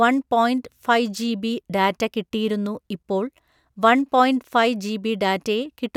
one point five G B data കിട്ടിയിരുന്നു ഇപ്പോൾ one point five G B ഡാറ്റയേ